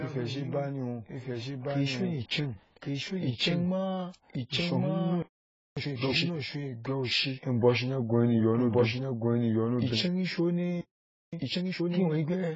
Udakoyin ehweei she bai nawo kesoni cain icain ma, isohom no sua gwe oshi embɔ shina goi niyo nobe̱e ican isonee kihoin igwaa